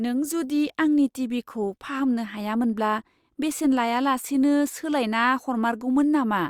नों जुदि आंनि टि. भि. खौ फाहामनो हायामोनब्ला बेसेन लायालासेनो सोलायना हरमारगौमोन नामा?